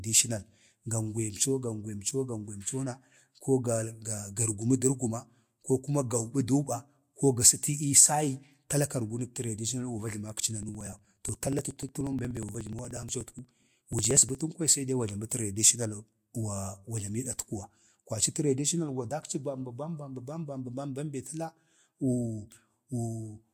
traditional, gangwee əmco gangwemco no ko ga gargu mi dərguma, ko kuma gawbi duuba ko ga sə tu ii sayi, tala kargunək traditional wa va jlaməkci nanuuwa yau, to tala tətənən bem be wa vajlamu adhamcotku, wujezbətəm kwaya sede traditional wa wa jlamee kuwa. kwaci traditional wa dakci dəkka bam bə bam bam bəbam bambəbam əmdam bee təna wu wu